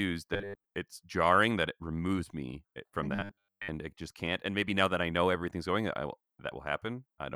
used, that it it's jarring that it removes me eh, from mm-hmm. that and it just can't. And maybe now that I know everything's going, I will, that will happen. I don't